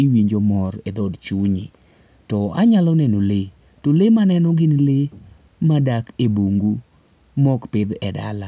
iwinjo mor e dhood chunyi. Anyalo neno lee to lee maneno gin lee madak e bungu maok pidh e dala.